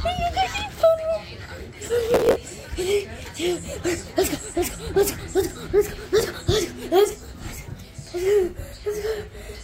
guys keep following me. Following